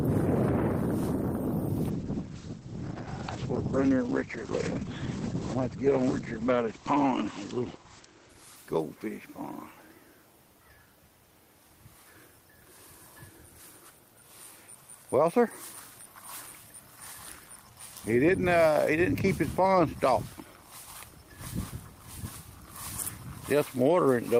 right Richard lived. i like to have to get on Richard about his pond, his little goldfish pond. Well, sir, he didn't uh, he didn't keep his pond stocked. Just watering though.